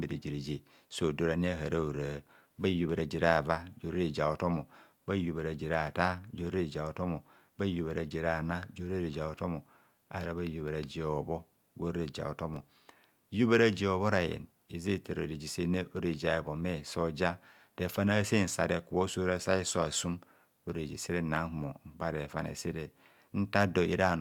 reje horeje sodo rani a'hara hora, bha hihubha ara je rava jora reje a'hotom bha hihubha raje ratar gwo ra reje hotomo kwa hiyu bha raja rana gwora reje a'hotom ara bha raje a'hiyubha hobho je ora reje a'hotom hiyubha ra je hobho rayen eze eta ero reje sere ora reje a'hebhome soja refane asen sare kubho sora sa hiso asum ora rejesere nna- humor bhi kpare refane sere nfa dor era